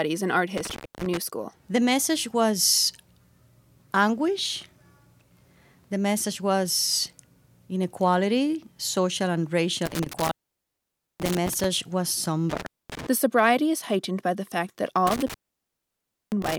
studies and art School. The message was anguish, the message was inequality, social and racial message was somber. The sobriety is heightened by the fact that all white